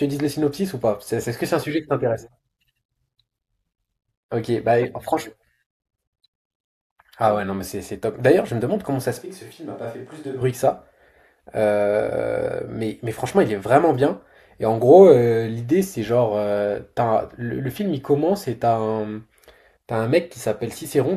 te dise le synopsis ou pas? C'est- c'est- Est-ce que c'est un sujet qui t'intéresse? Ok, bah franchement. Ah ouais, non, mais c'est c'est top. D'ailleurs, je me demande comment ça se fait que ce film n'a pas fait plus de bruit que ça. Euh, mais, mais franchement, il est vraiment bien. Et en gros, euh, l'idée, c'est genre, euh, t'as un- le, le film, il commence et t'as un, t'as un mec qui s'appelle Cicéron,